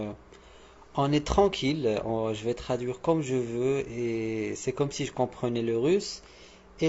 on est tranquille, on- je vais traduire comme je veux et c'est comme si je comprenais le russe. Et